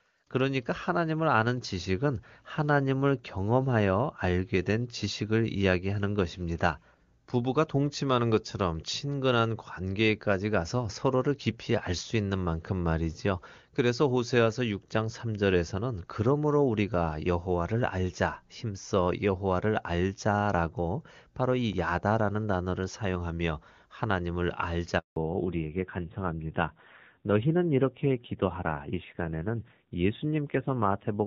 그러니까 하나님을 아는 지식은 하나님을 경험하여 알게 된 지식을 이야기하는 것입니다. 부부가 동침하는 것처럼 친근한 관계까지 가서 서로를 깊이 알 수 있는 만큼 말이지요. 그래서 호세아서 6장 3절에서는 그러므로 우리가 여호와를 알자, 힘써 여호와를 알자라고 바로 이 야다라는 단어를 사용하며 하나님을 알자고 우리에게 간청합니다. 너희는 이렇게 기도하라. 이 시간에는 예수님께서 마태복음